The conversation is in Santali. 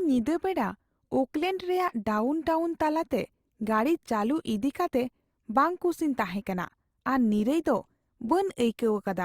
ᱧᱤᱫᱟᱹ ᱵᱮᱲᱟ ᱳᱠᱞᱮᱹᱰ ᱨᱮᱭᱟᱜ ᱰᱟᱣᱩᱱ ᱴᱟᱣᱩᱱ ᱛᱟᱞᱟᱛᱮ ᱜᱟᱹᱰᱤ ᱪᱟᱹᱞᱩ ᱤᱫᱤ ᱠᱟᱛᱮ ᱵᱟᱝᱼᱠᱩᱥᱤᱧ ᱛᱟᱦᱮᱸ ᱠᱟᱱᱟ ᱟᱨ ᱱᱤᱨᱟᱹᱭ ᱫᱚ ᱵᱟᱹᱧ ᱟᱹᱭᱠᱟᱹᱣ ᱟᱠᱟᱫᱟ